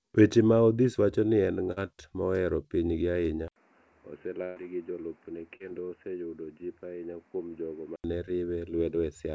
Weche maOdhis wacho ni en ng'at mohero pinygi ahinya, oselandi gi jolupne kendo oseyudo jip ahinya kuom jogo ma ne riwe lwedo e